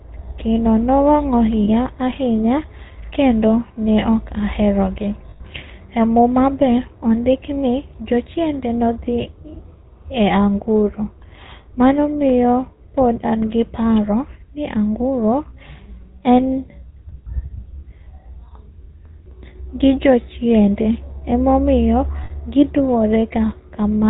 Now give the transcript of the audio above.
gino nowang'o iya ahinya kendo ne ok aherogi. E muma be ondikni jochiende nodhi e anguro. Mano miyo pod an gi paro ni anguro en gi jochiende emomiyo giduore kamacha